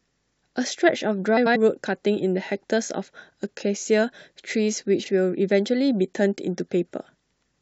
A stretch of dry road cutting in the hectares of Acacia trees which will eventually be turned into paper